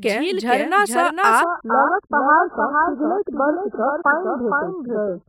झीलकेँ झरनासँ आ लगक पहाड़सँ पिघलैत बर्फसँ पानि भेटैत छै।